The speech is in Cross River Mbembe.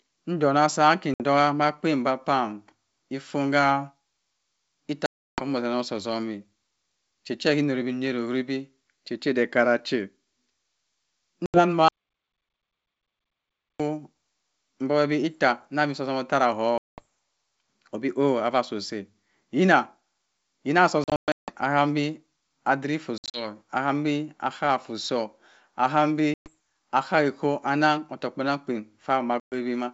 . Nduna asah akin ntoha mah akpen bah pam efongha ita utimi osoh otumeh cheche hinorem mbi nyeñ owunbi eche che edie akara che noma mbo wobi ita oso osom otera hh obi ohasu usi eh inah inah soh osomeh ahambi adiri efforr soh ahambi aha efforr soh ahambi aha eko anang kuh otokk kpehang kpen fah mah akpewema